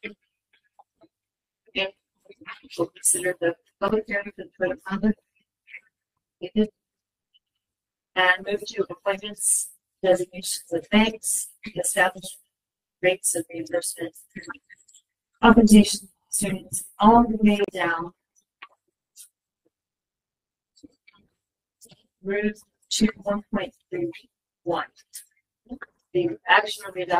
If we'll consider the public hearing for the code of conduct. David? And move to appointments, designations of banks, establish rates of reimbursement, compensation students, all the way down. Route to one point three one. The action or the